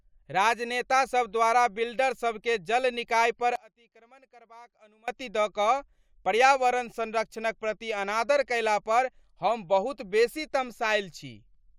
राजनेतासभ द्वारा बिल्डरसभकेँ जल निकायपर अतिक्रमण करबाक अनुमति दऽ कऽ पर्यावरण संरक्षणक प्रति अनादर कयलापर हम बहुत बेसी तमसायल छी।